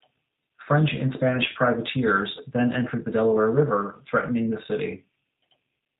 French and Spanish privateers then entered the Delaware River, threatening the city.